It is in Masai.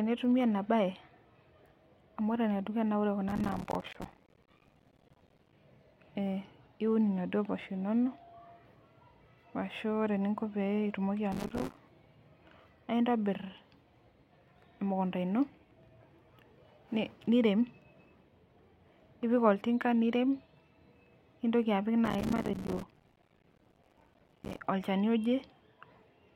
tenetumi ema bae amu ore ena na mpoosho iun naduo poosho inonok ore eninko peitumoki ainoto na intobir emukunda ino nirem nipik oltimga nirem nintoki apik olchani oje